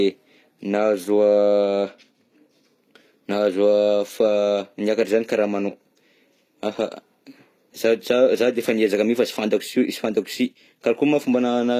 nahazo nahazo fa niakatra zany karamanao, aha zaho sa, zaho de efa niezaka mi, fa sy fantako soa, sy fantako si, karakory moa fomba na-